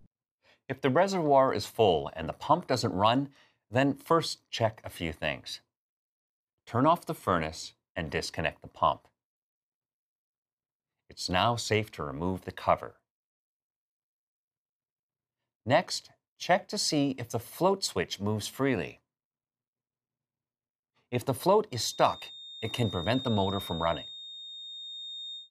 If the reservoir is full and the pump doesn't run, then first check a few things. Turn off the furnace and disconnect the pump. It's now safe to remove the cover. Next, check to see if the float switch moves freely. If the float is stuck, it can prevent the motor from running.